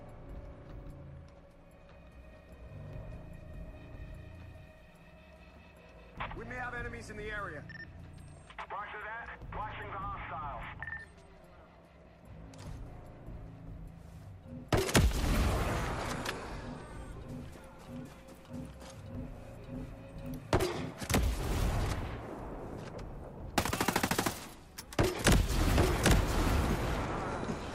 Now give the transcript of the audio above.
We may have enemies in the area. Roger that. Watching the hostiles.